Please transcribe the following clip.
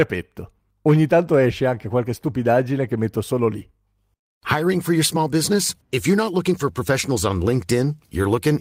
Repetto. Ogni tanto esce anche qualche stupidaggine che metto solo lì. Hiring for your small business? If you're not looking for professionals on LinkedIn, you're looking